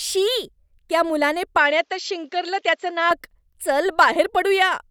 शी! त्या मुलाने पाण्यातच शिंकरलं त्याचं नाक. चल, बाहेर पडूया.